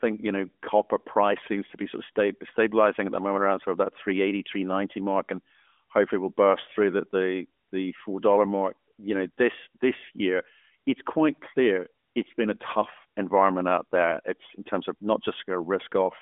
think you know, copper price seems to be sort of sta- stabilizing at the moment around sort of that 380, 390 mark, and hopefully we will burst through that the the four dollar mark, you know, this this year it's quite clear it's been a tough environment out there. It's in terms of not just a risk off